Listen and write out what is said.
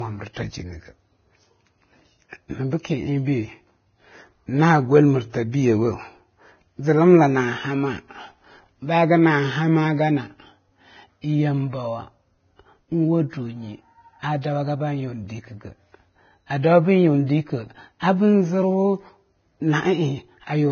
mwamdirjiege nyina bki eingbei na golmarta bi yawo zmlla na hama'a ba gana hama hagana yambouwa nwadunye adawaga binyudikge. Adaubn yundike a bnzireea na'a eing ayura